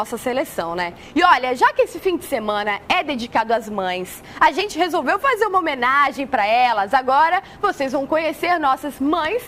nossa seleção, né? E olha, já que esse fim de semana é dedicado às mães, a gente resolveu fazer uma homenagem para elas. Agora, vocês vão conhecer nossas mães